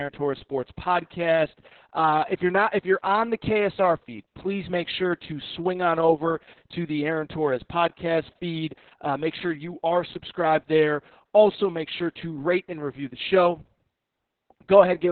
Aaron Torres Sports Podcast. Uh, if you're not, if you're on the KSR feed, please make sure to swing on over to the Aaron Torres Podcast feed. Uh, make sure you are subscribed there. Also, make sure to rate and review the show go ahead give